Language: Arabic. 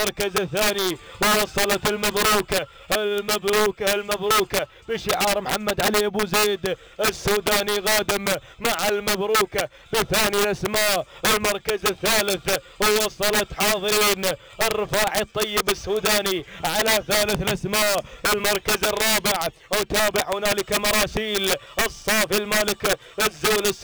المركز الثاني وصلت المبروكة المبروكة المبروكة بشعار محمد علي أبو زيد السوداني غادم مع المبروكة بثاني الأسماء المركز الثالث وصلت حاضرين الرفاعي الطيب السوداني على ثالث الأسماء المركز الرابع وتابع هنالك مراسيل الصافي المالك الزول